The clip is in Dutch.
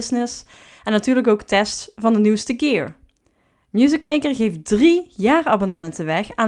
business en natuurlijk ook tests van de nieuwste gear. Music Maker geeft drie jaarabonnementen weg aan